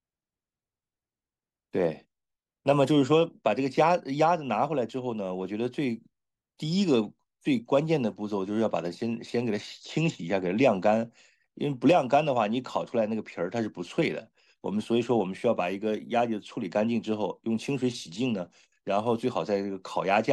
对。那么就是说，把这个鸭鸭子拿回来之后呢，我觉得最第一个最关键的步骤就是要把它先先给它清洗一下，给它晾干。因为不晾干的话，你烤出来那个皮儿它是不脆的。我们所以说，我们需要把一个鸭子处理干净之后，用清水洗净呢，然后最好在这个烤鸭架，